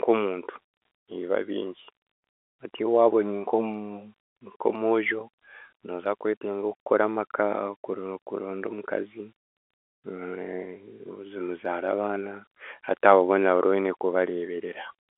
nk'omuntu nibiba bingi hati waaba ori nk'omu- nk'omwojo nooza kwetenga okukora amaaka kuro kuronda omukazi, muzaara abaana hati abo boona oraba oine kubareeberera,